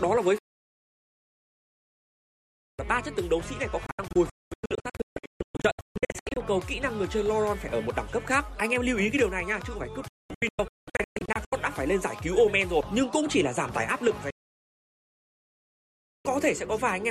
Đó là với là ba chất tướng đấu sĩ này có khả năng hồi phục với những lượng sát thương rất lớn đầu trận nên sẽ yêu cầu kỹ năng người chơi Lorion phải ở một đẳng cấp khác. Anh em lưu ý cái điều này nha chứ không phải cứ pick là win đâu. Lúc này đây thì Nagrod đã phải lên giải cứu Omen rồi nhưng cũng chỉ là giảm tải áp lực dành có thể sẽ có vài anh em